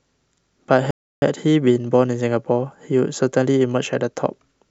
but had he been born in Singapore he would certainly emerge at the top